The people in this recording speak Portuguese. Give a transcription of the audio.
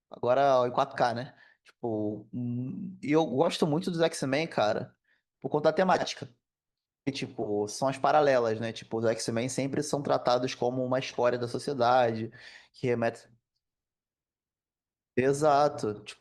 Agora em 4K, né? Tipo, hum, e eu gosto muito dos X-Men, cara, por conta da temática. E, tipo, são as paralelas, né? Tipo, os X-Men sempre são tratados como uma escória da sociedade, que remete Exato. Tipo,